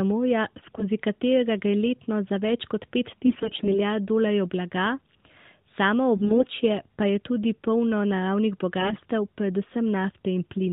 morja, skozi katerega gre letno za več kot pet tisoč milijard dolarjev blaga, samo območje pa je tudi polno naravnih bogastev, predvsem nafte in plina.